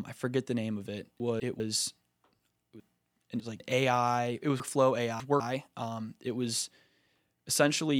I forget the name of it. It was it was like an AI. It was workflow AI. Um, it was essentially